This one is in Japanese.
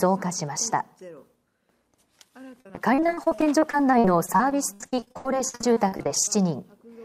増加しました。海南保健所管内のサービス付き高齢者住宅で7人、